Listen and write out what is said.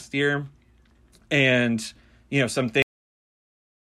year and you know some things